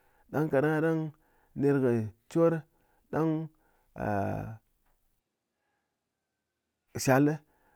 ɗang káɗang yaɗang ner kɨ chor ɗang shal